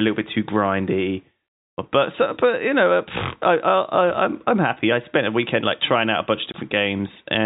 little bit too grindy. But so, but you know, uh, I, I, I'm I'm happy. I spent a weekend like trying out a bunch of different games,